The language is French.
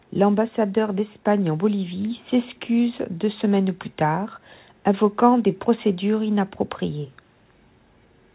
L'ambassadeur d'Espagne en Bolivie s'excuse deux semaines plus tard, invoquant des procédures inappropriées.